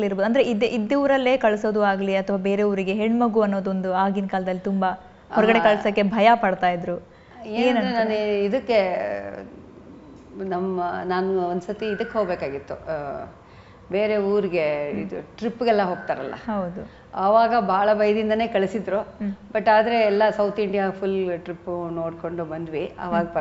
ಇರ್ಬೋದು ಅಂದರೆ ಇದ್ದೇ ಇದ್ದ ಊರಲ್ಲೇ ಕಳಿಸೋದು ಆಗಲಿ ಅಥವಾ ಬೇರೆ ಊರಿಗೆ ಹೆಣ್ಮಗು ಅನ್ನೋದೊಂದು ಆಗಿನ ಕಾಲದಲ್ಲಿ ತುಂಬ ಹೊರಗಡೆ ಕಳ್ಸೋಕ್ಕೆ ಭಯ ಪಡ್ತಾ ಇದ್ರು ಏನಂದ್ರೆ ನಾನು ಇದಕ್ಕೆ ನಮ್ಮ ನಾನು ಒಂದ್ಸತಿ ಇದಕ್ಕೆ ಹೋಗಬೇಕಾಗಿತ್ತು ಬೇರೆ ಊರಿಗೆ ಇದು ಟ್ರಿಪ್ಗೆಲ್ಲ ಹೋಗ್ತಾರಲ್ಲ ಹೌದು ಆವಾಗ ಭಾಳ ಭಯದಿಂದನೇ ಕಳಿಸಿದ್ರು ಬಟ್ ಆದರೆ ಎಲ್ಲ ಸೌತ್ ಇಂಡಿಯಾ ಫುಲ್ ಟ್ರಿಪ್ಪು ನೋಡಿಕೊಂಡು ಬಂದ್ವಿ ಆವಾಗ